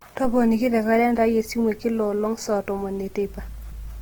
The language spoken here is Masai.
toponiki te kalenda aai esimu e kila olong saa tomon obo teipa